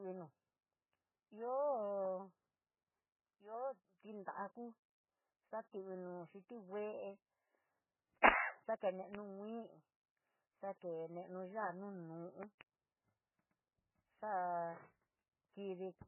nó ihó ihó tinráku, xakininó xhi ti ngué xakeneno iin xakeneno ya'a nunu'ú, xa'a kidi